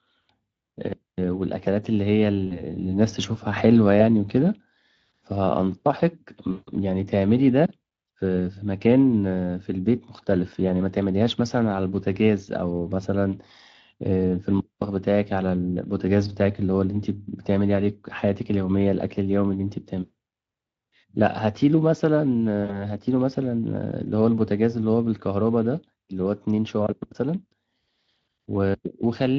آه، والاكلات اللي هي ال- اللي الناس تشوفها حلوة يعني وكده فأنصحك م، يعني تعملي ده في في مكان آه، في البيت مختلف يعني ما تعمليهاش مثلا على البوتاجاز او مثلا آه، في المطبخ بتاعك على البوتاجاز بتاعك اللي هو اللي انت بتعملي عليه حياتك اليومية الأكل اليومي اللي انت بتعمله لا هاتيله مثلا آه، هاتيله مثلا آه، اللي هو البوتاجاز اللي هو بالكهرباء ده اللي هو اتنين شعل مثلا و... وخليه